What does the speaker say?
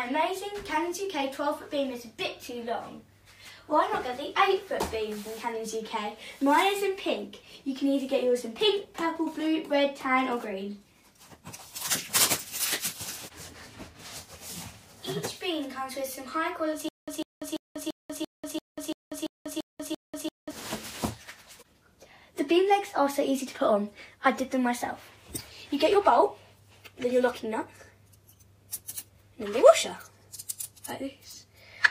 amazing Cannons UK 12 foot beam is a bit too long, why not get the 8 foot beam from Cannons UK? Mine is in pink. You can either get yours in pink, purple, blue, red, tan or green. Each beam comes with some high quality The beam legs are so easy to put on. I did them myself. You get your bolt, then you are locking nut, and then the washer, like this.